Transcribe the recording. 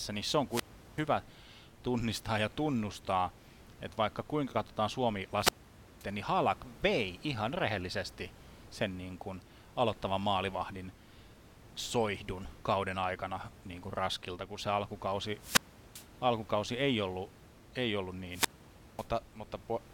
niin se on hyvä tunnistaa ja tunnustaa, että vaikka kuinka katsotaan Suomi niin Halak vei ihan rehellisesti sen niin kuin aloittavan maalivahdin soihdun kauden aikana niin kuin raskilta, kun se alkukausi, alkukausi ei ollut ei ollut niin mutta, mutta